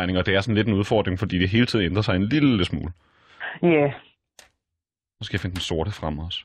ja. det er sådan lidt en udfordring, fordi det hele tiden ændrer sig en lille, lille smule. Ja. Så skal jeg finde den sorte frem også.